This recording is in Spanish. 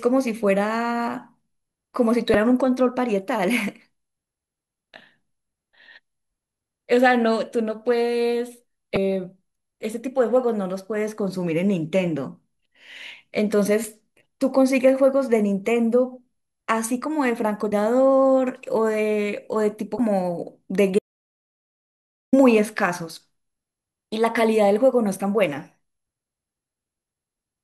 como si fuera, como si tuvieran un control parietal. O sea, no, tú no puedes, eh, este tipo de juegos no los puedes consumir en Nintendo. Entonces, tú consigues juegos de Nintendo, así como de francotirador o de, o de tipo como de muy escasos. Y la calidad del juego no es tan buena.